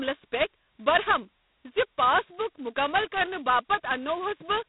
عملس پٮ۪ٹھ برہم زِ پاس بُک مكمل كرنہٕ باپتھ اننووہس بہ